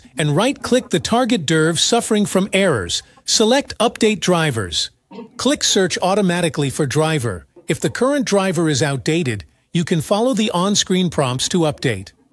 and right-click the target drive suffering from errors. Select Update Drivers. Click Search automatically for driver. If the current driver is outdated, you can follow the on-screen prompts to update.